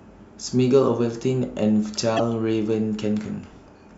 Smiggle Ovaltine and Fjallraven Kanken